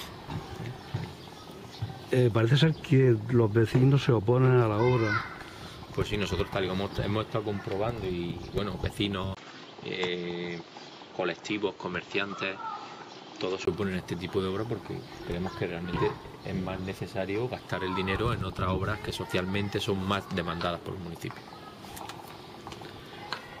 Eh, parece ser que los vecinos se oponen a la obra. Pues sí, nosotros tal y como hemos estado comprobando y bueno, vecinos, eh, colectivos, comerciantes, todos se oponen este tipo de obra porque creemos que realmente es más necesario gastar el dinero en otras obras que socialmente son más demandadas por el municipio.